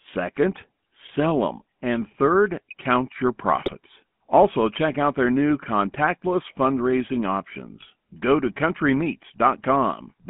Second, sell them. And third, count your profits. Also, check out their new contactless fundraising options. Go to countrymeats.com